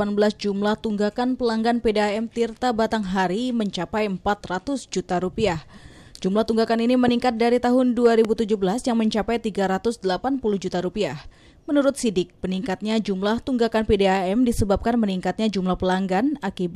jumlah tunggakan pelanggan PDAM Tirta Batanghari mencapai 400 juta rupiah. Jumlah tunggakan ini meningkat dari tahun 2017 yang mencapai 380 juta rupiah. Menurut Sidik, peningkatnya jumlah tunggakan PDAM disebabkan meningkatnya jumlah pelanggan akibat